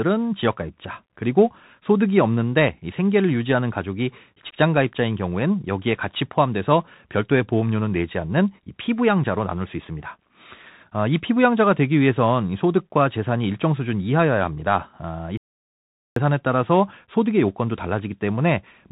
분들은 지역 가입자, 그리고 소득이 없는데 생계를 유지하는 가족이 직장 가입자인 경우엔 여기에 같이 포함돼서 별도의 보험료는 내지 않는 피부양자로 나눌 수 있습니다. 아, 이 피부양자가 되기 위해선 소득과 재산이 일정 수준 이하여야 합니다. 아, 이때 재산에 따라서 소득의 요건도 달라지기 때문에